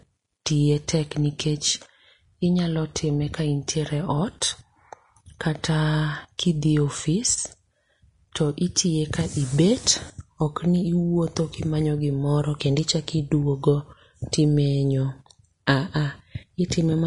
tiye tek nikech inyalo time ka intiere e ot, kata kidhi e office. To itiye ka ibet, ok ni iwuotho ka imanyo gimoro kendo ichak iduogo to imenyo, a a, itime